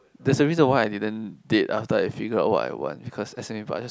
there's a reason why I didn't date after I figured out what I want because s_m_u people are just